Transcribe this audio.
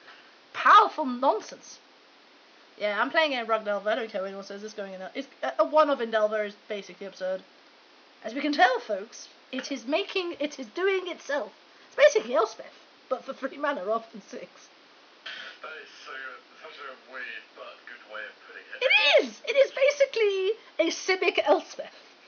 powerful nonsense. Yeah, I'm playing in Ragdelver. I don't care what anyone says. It's going in. A, it's a one of Indelver is basically absurd. As we can tell, folks, it is making it is doing itself. It's basically Elspeth, but for three mana rather than six. That is so such a weird but good way of putting it. It is. It is basically a Simic Elspeth.